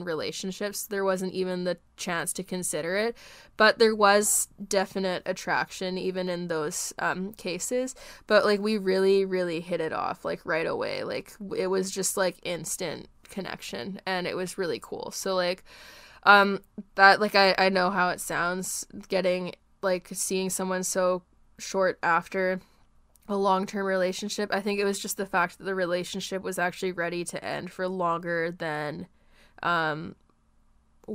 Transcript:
relationships there wasn't even the chance to consider it but there was definite attraction even in those um, cases but like we really really hit it off like right away like it was just like instant connection and it was really cool so like um that like i i know how it sounds getting like seeing someone so short after a long term relationship. I think it was just the fact that the relationship was actually ready to end for longer than um,